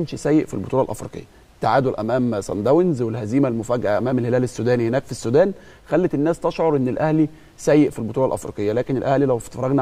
سيء في البطوله الافريقيه التعادل امام سان داونز والهزيمه المفاجاه امام الهلال السوداني هناك في السودان خلت الناس تشعر ان الاهلي سيء في البطوله الافريقيه لكن الاهلي لو اتفرجنا